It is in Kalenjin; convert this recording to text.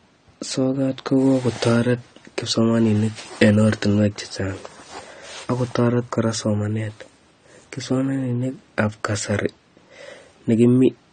sokat ko kokotoret kipsomaninik en oratinwek chechang ak kotoret kora somanet, kipsomaninikab